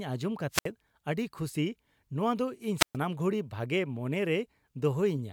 ᱟᱸᱡᱚᱢ ᱠᱟᱛᱮᱫ ᱟᱹᱰᱤ ᱠᱷᱩᱥᱤ ᱾ ᱱᱚᱣᱟ ᱫᱚ ᱤᱧ ᱥᱟᱱᱟᱢ ᱜᱷᱩᱲᱤ ᱵᱷᱟᱜᱮ ᱢᱚᱱᱮ ᱨᱮᱭ ᱫᱚᱦᱚᱭᱤᱧᱟ